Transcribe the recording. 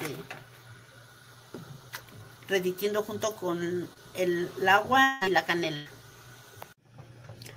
reditiendo junto con el, agua y la canela.